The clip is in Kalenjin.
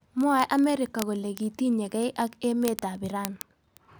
Mwoe Amerika kole kitinyegei ak emet ap Iran.